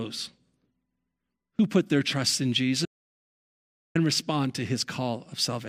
those who put their trust in Jesus and respond to his call of salvation.